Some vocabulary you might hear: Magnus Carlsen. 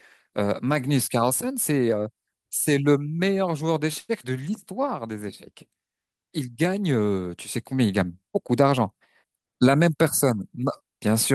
euh, Magnus Carlsen, c'est euh, c'est le meilleur joueur d'échecs de l'histoire des échecs. Il gagne, euh, tu sais combien, il gagne beaucoup d'argent. La même personne, Ma- bien sûr,